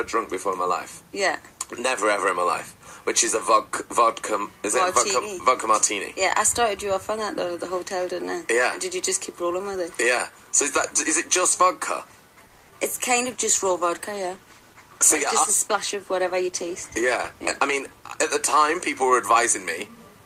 drunk before in my life. Yeah. Never ever in my life which is a vodka, vodka is it martini. Vodka, vodka, martini? Yeah, I started you off on that though at the hotel, didn't I? Yeah. Did you just keep rolling with it? Yeah. So is that is it just vodka? It's kind of just raw vodka, yeah. So yeah, just I, a splash of whatever you taste. Yeah. yeah. I mean, at the time, people were advising me.